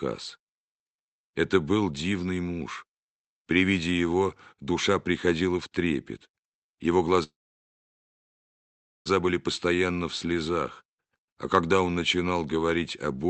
Кавказ. Это был дивный муж. При виде его душа приходила в трепет. Его глаза были постоянно в слезах. А когда он начинал говорить о